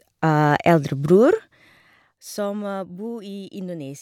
eldre bror som bo i Indonesia